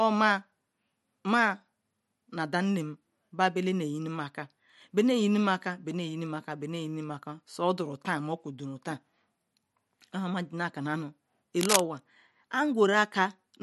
oh ma ma nu adennem ba bo elanu ehinu maka benne yin maka sodo ro odoro ohan mejiri na kannanu ala owor an guru aker